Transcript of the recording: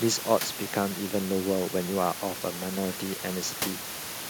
these odds become even lower when you are of a minority ethnicity